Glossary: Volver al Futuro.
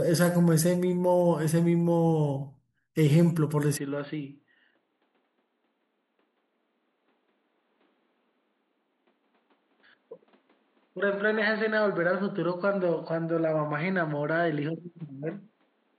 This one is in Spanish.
O sea, como ese mismo, ese mismo ejemplo, por decirlo así. Por ejemplo, en esa escena de Volver al Futuro, cuando, cuando la mamá se enamora del hijo sin saber,